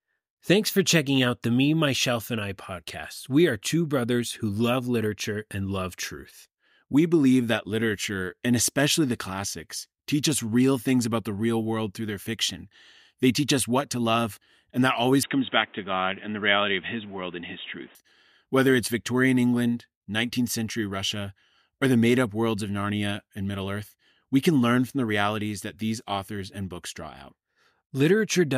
Thanks for checking out the Me, Myshelf, and I podcast. We are two brothers who love literature and love truth. We believe that literature, and especially the classics, teach us real things about the real world through their fiction. They teach us what to love, and that always comes back to God and the reality of His world and His truth. Whether it's Victorian England, 19th century Russia, or the made up worlds of Narnia and Middle Earth, we can learn from the realities that these authors and books draw out. Literature